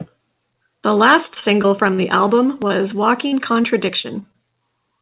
The last single from the album was "Walking Contradiction".